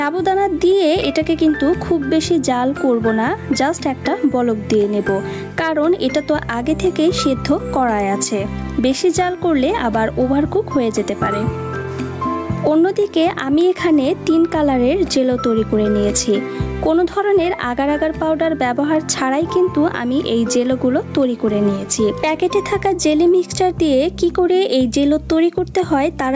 সাবুদানা দিয়ে এটাকে কিন্তু খুব বেশি জাল করব না জাস্ট একটা বলক দিয়ে নেব কারণ এটা তো আগে থেকেই সেদ্ধ করায় আছে বেশি জাল করলে আবার ওভারকুক হয়ে যেতে পারে অন্যদিকে আমি এখানে তিন কালারের জেলো তৈরি করে নিয়েছি কোনো ধরনের আগার আগার পাউডার ব্যবহার ছাড়াই কিন্তু আমি এই জেলোগুলো তৈরি করে নিয়েছি প্যাকেটে থাকা জেলি মিক্সচার দিয়ে কি করে এই জেলো তৈরি করতে হয় তার